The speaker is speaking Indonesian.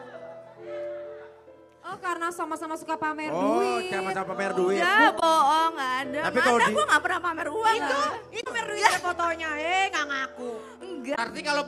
Oh karena sama-sama suka pamer oh, duit. Oh sama-sama pamer duit. Ya bohong ada. Tapi kalau ada di... gue gak pernah pamer uang. Itu, itu, pamer duit ada ya fotonya. Eh gak ngaku. Enggak. Berarti kalau